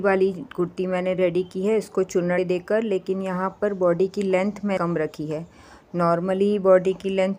वाली कुर्ती मैंने रेडी की है इसको चुनटे देकर लेकिन यहाँ पर बॉडी की लेंथ मैंने कम रखी है नॉर्मली बॉडी की लेंथ